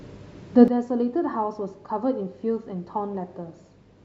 the desolated house was covered in filth and torn letters